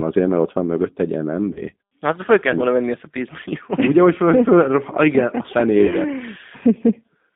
azért mert ott van mögött egy MMB. Hát föl kellett volna venni ezt a 10 milliót. Ugye, hogy föl, föl ah, igen, a fenébe.